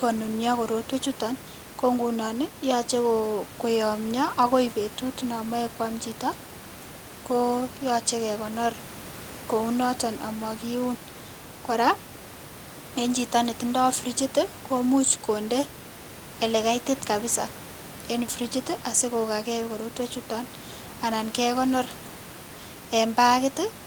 konunio korotwechuton koo ngunon koyoche koyomio akoi betut non moe kwam chito ko yoche kekonor kounoton omokiun, koraa en chito netindo frichit ii komuch konde elekaitit kabisa en frichit ii asikokaken korotwechuton anan kekonor en bakit ii